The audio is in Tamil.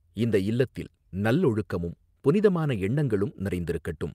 இந்த இல்லத்தில் நல்லொழுக்கமும், புனிதமான எண்ணங்களும் நிறைந்திருக்கட்டும்.